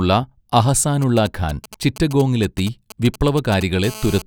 അഹസാനുള്ള ഖാൻ ചിറ്റഗോങ്ങിലെത്തി വിപ്ലവകാരികളെ തുരത്തുന്നു.